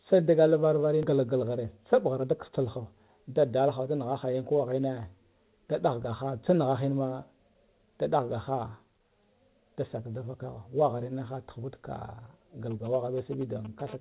tsadaglan vara varine gla gla khare tsa bukhar daltasku ndukha wuddakh naha kuwa inna nda duh daha tse nkha inmah du dakha dakh nda sugga kalahu wakha naha tugutka ngla ga wukha nkutha